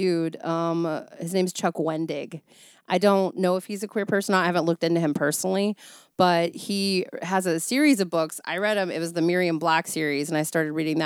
dude. Um, his name's Chuck Wendig. I don't know if he's a queer person. I haven't looked into him personally, but he has a series of books. I read them. It was the Miriam Black series, and I started reading that.